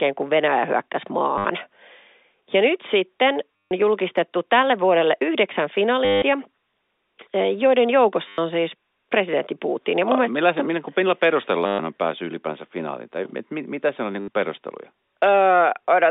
kun Venäjä hyökkäsi maahan. Ja nyt sitten on julkistettu tälle vuodelle yhdeksän finalistia – Eh, joiden joukossa on siis presidentti Putin. Ja mun no, mielestä... millä, se, millä, millä perusteella hän on päässyt ylipäänsä finaaliin? Tai mit, mit, mitä siellä on niin perusteluja? Öö,